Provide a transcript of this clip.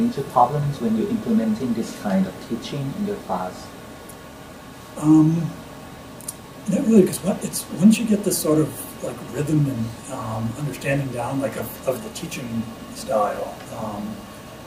major problems when you're implementing this kind of teaching in your class? Um, not really, because it's once you get this sort of like rhythm and um, understanding down, like of, of the teaching style. Um,